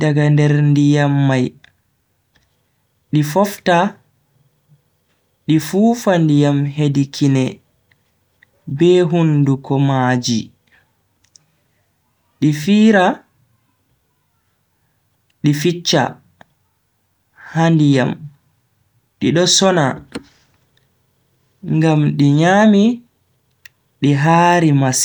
daga nder ndiyam mai, di fofta di fufa ndiyam hedi kine b hunduko maaji, di fira di ficcha ha ndiyam di do sona ngam di nyami di haari masin.